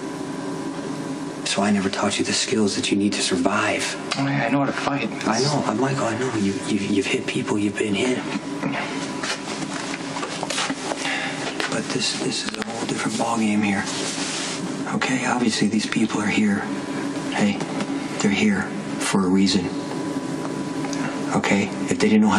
So I never taught you the skills that you need to survive. I, know how to fight. I know, Michael. Oh, I know you, you. You've hit people. You've been hit. But this, this is different ballgame here. Okay, obviously these people are here. Hey, they're here for a reason. Okay? If they didn't know how